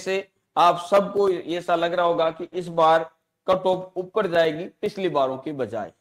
आप सबको ऐसा लग रहा होगा कि इस बार कट ऑफ ऊपर जाएगी पिछली बारों की बजाय